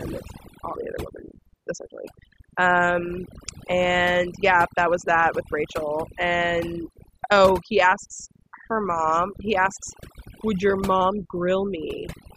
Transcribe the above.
I'm with all the other women, essentially. Um, and yeah, that was that with Rachael. And oh, he asks her mom, he asks, Would your mom grill me?